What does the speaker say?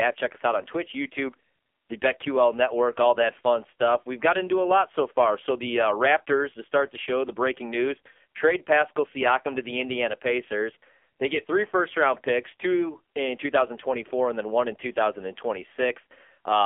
app. Check us out on Twitch, YouTube, the BetQL network, all that fun stuff. We've got into a lot so far. So, the uh, Raptors to start the show, the breaking news trade Pascal Siakam to the Indiana Pacers. They get three first round picks, two in 2024 and then one in 2026.